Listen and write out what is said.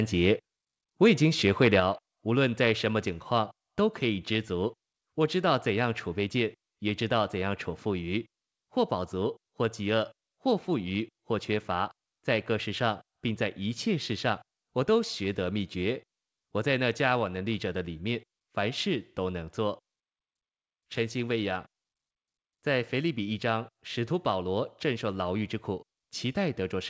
节：“我已经学会了，无论在什么境况，都可以知足。我知道怎样储备尽，也知道怎样处富余，或饱足，或饥饿，或富余，或缺乏，在各事上，并在一切事上。”我都学得秘诀，我在那加我能力者的里面，凡事都能做。诚心喂养，在腓立比一章，使徒保罗正受牢狱之苦，期待得着释